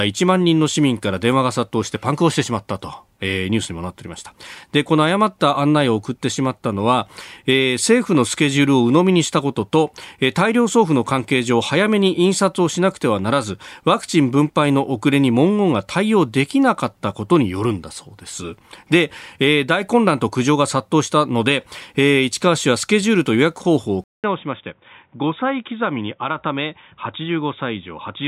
1万人の市民から電話が殺到してパンクをしてしまったと。えー、ニュースにもなっておりましたでこの誤った案内を送ってしまったのは、えー、政府のスケジュールを鵜呑みにしたことと、えー、大量送付の関係上早めに印刷をしなくてはならずワクチン分配の遅れに文言が対応できなかったことによるんだそうですで、えー、大混乱と苦情が殺到したので、えー、市川市はスケジュールと予約方法を組み直しまして5歳刻みに改め85歳以上80